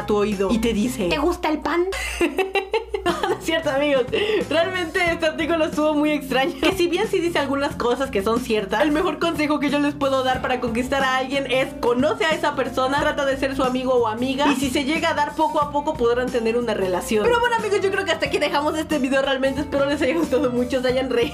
a tu oído y te dice: ¿Te gusta el pan? cierto, amigos. Realmente este artículo estuvo muy extraño. Que si bien sí dice algunas cosas que son ciertas, el mejor consejo que yo les puedo dar para conquistar a alguien es conoce a esa persona, trata de ser su amigo o amiga. Y si se llega a dar poco a poco, podrán tener una relación. Pero bueno, amigos, yo creo que hasta aquí dejamos este video. Realmente espero les haya gustado mucho, se hayan